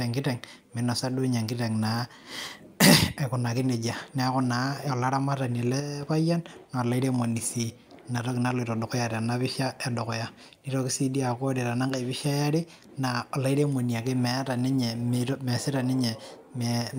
enkiteng, minosa duo ninye enkiteng naa aikunaki nejia. Neeku naa olaramatani ele payian naa olairemoni sii, inatoki naloito dukuya tenapisha edukuya. Nitoki sii idia aaku wore tenankae pisha eare. Naa olairemoni ake meeta ninye measita ninye,